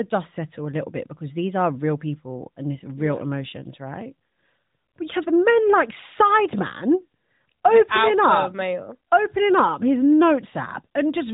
dust settle a little bit because these are real people and it's real yeah. emotions, right? we have a men like Sideman opening up, male. opening up his notes app and just